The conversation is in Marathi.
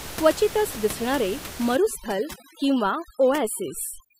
क्वचितच दिसणारे मरूस्थल किंवा ओऍसिस